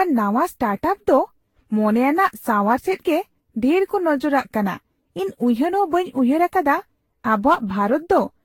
ᱱᱟᱶᱟ ᱥᱴᱟᱨᱴᱟᱯ ᱫᱚ ᱢᱚᱱᱮᱭᱟᱱᱟᱜ ᱥᱟᱶᱟᱨ ᱥᱮᱡᱜᱮ ᱰᱷᱮᱨ ᱠᱚ ᱱᱚᱡᱚᱨᱟᱜ ᱠᱟᱱᱟ ! ᱤᱧ ᱩᱭᱦᱟᱹᱨ ᱦᱚᱸ ᱵᱟᱹᱧ ᱩᱭᱦᱟᱹᱨ ᱟᱠᱟᱫᱟ ᱟᱵᱚᱣᱟᱜ ᱵᱷᱟᱨᱚᱛ ᱫᱚ